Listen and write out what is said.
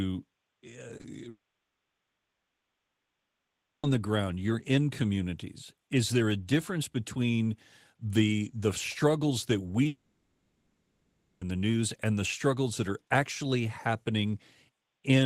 uh, on the ground, you're in communities. Is there a difference between the the struggles that we in the news and the struggles that are actually happening in